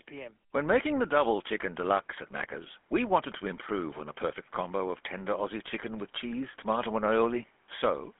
pm. When making the double chicken deluxe at Macca's, we wanted to improve on the perfect combo of tender Aussie chicken with cheese, tomato, and aioli. So